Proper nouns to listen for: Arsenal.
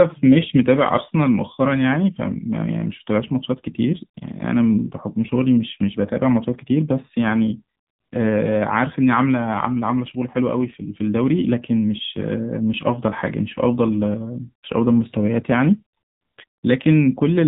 للاسف مش متابع ارسنال مؤخرا يعني ف يعني مش متابعش ماتشات كتير يعني انا بحكم شغلي مش مش بتابع ماتشات كتير بس يعني آه عارف اني عامله عامله عامله شغل حلو قوي في ال- في الدوري لكن مش آه مش افضل حاجه مش في افضل آه مش افضل مستويات يعني لكن كل